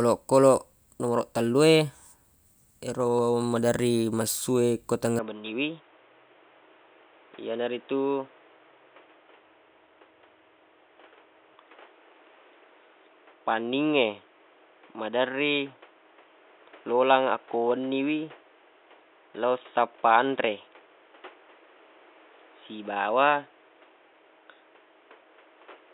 Olokkoloq nomoroq tellu e ero maderri messu e ko tengnga benni wi yanaritu panningnge maderri lolang akko wenni wi lo sappa anre sibawa